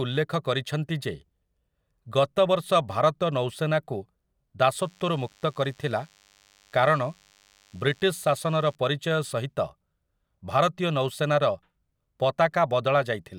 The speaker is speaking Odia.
ଉଲ୍ଲେଖ କରିଛନ୍ତି ଯେ, ଗତ ବର୍ଷ ଭାରତ ନୌସେନାକୁ ଦାସତ୍ୱରୁ ମୁକ୍ତ କରିଥିଲା କାରଣ ବ୍ରିଟିଶ ଶାସନର ପରିଚୟ ସହିତ ଭାରତୀୟ ନୌସେନାର ପତାକା ବଦଳାଯାଇଥିଲା